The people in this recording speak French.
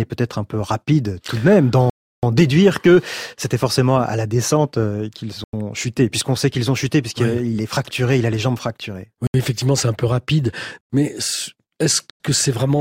est peut-être un peu rapide tout de même d'en déduire que c'était forcément à la descente euh, qu'ils ont chuté, puisqu'on sait qu'ils ont chuté, puisqu'il est fracturé, il a les jambes fracturées. Oui, effectivement, c'est un peu rapide, mais est-ce que c'est vraiment